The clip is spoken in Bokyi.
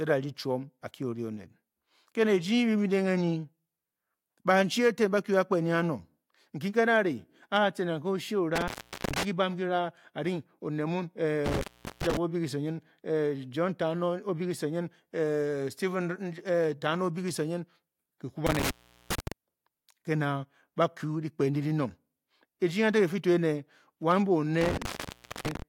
a a da rdi chiom a kie o ri oned ke na eji nyi bi muu nen genyi banchi eten bakwu akpen nyi anong, kin ki a da re a tce ke oshie ora ki ban ki ra a ring oned. muan o-bě kise nyin, john tano o-bě kise nyin Stephen tano o-be kise nyin, ki kwu kě nǎ ba-kyu dyikpen ndi dinong eji nyi kantak e fi to enewan bone